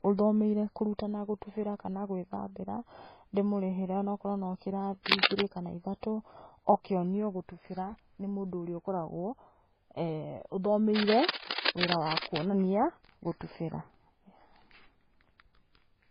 ũthomeire kũrutana gũtubĩra kana gwĩthambĩra, ndĩmũrĩhĩre onakorwo no kĩrathi igĩrĩ kana ithatũ oke onio gũtubĩra nĩ mũndũ ũrĩa ũkoragwo ũthomeire wĩra wa kũonania gũtubĩra.